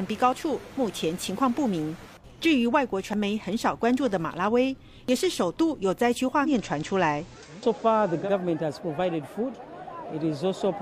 避高处，目前情况不明。至于外国传媒很少关注的马拉维，也是首度有灾区画面传出来。So far, the government has provided food. It is also